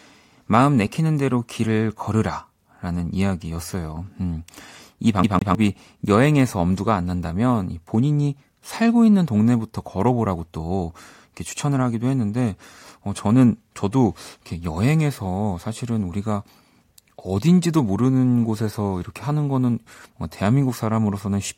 마음 내키는 대로 길을 걸으라 라는 이야기였어요. 음, 이 방법이 여행에서 엄두가 안 난다면 본인이 살고 있는 동네부터 걸어보라고 또 이렇게 추천을 하기도 했는데 어, 저는 저도 이렇게 여행에서 사실은 우리가 어딘지도 모르는 곳에서 이렇게 하는 거는 뭐 대한민국 사람으로서는 쉽지